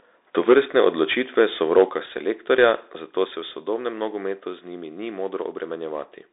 Tovrstne odločitve so v rokah selektorja, zato se v sodobnem nogometu z njimi ni modro obremenjevati.